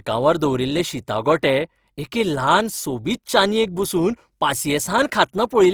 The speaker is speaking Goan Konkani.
बलकांवार दवरिल्ले शीता गोटे एके ल्हान सोबीत चानयेक बसून पासियेंसान खातना पळयली